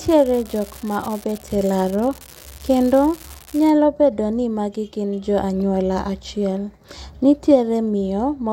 Nitiere jok ma obete laro, kendo nyalo bedo ni magi gin jo anwola achiel. Nitiere miyo